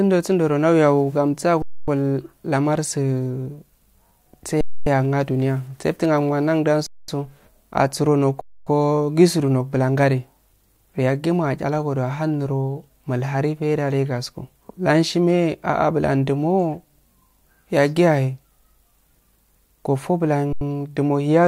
Tunddo-tunssorow ndawgago ugamsu agol lamarensu ehna ah duniya tafsuangol ndwduaso asuro noqogisiro nogu bulangade yagima asharago ahun niro milharu faidda layi gakoso lanshime ah ah bulan dumoow yagiya eh gofo bulan duwo ya